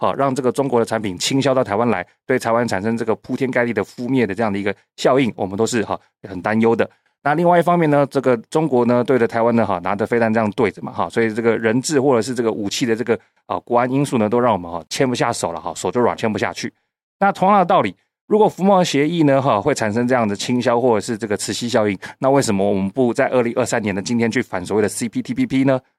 哈让这个中国的产品倾销到台湾来，对台湾产生这个铺天盖地的覆灭的这样的一个效应？我们都是哈很担忧的。那另外一方面呢，这个中国呢对着台湾呢哈拿着飞弹这样对着嘛哈，所以这个人质或者是这个武器的这个啊国安因素呢，都让我们哈牵不下手了哈，手就软牵不下去。那同样的道理。如果服贸协议呢，哈会产生这样的倾销或者是这个磁吸效应，那为什么我们不在二零二三年的今天去反所谓的 C P T P P 呢？